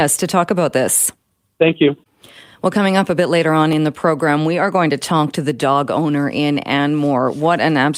us to talk about this. Thank you. Well, coming up a bit later on in the program, we are going to talk to the dog owner in Anmore. What an